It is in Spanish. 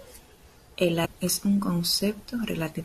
El es un concepto